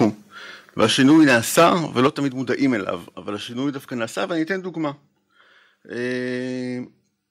והשינוי נעשה ולא תמיד מודעים אליו, אבל השינוי דווקא נעשה ואני אתן דוגמה. אה,